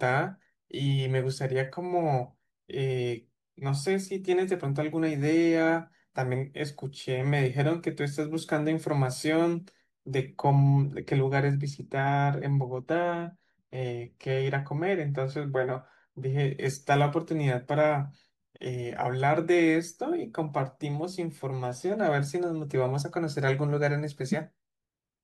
y me gustaría como, eh, no sé si tienes de pronto alguna idea, también escuché, me dijeron que tú estás buscando información de cómo, de qué lugares visitar en Bogotá, eh, qué ir a comer, entonces bueno, dije, está la oportunidad para eh, hablar de esto y compartimos información, a ver si nos motivamos a conocer algún lugar en especial.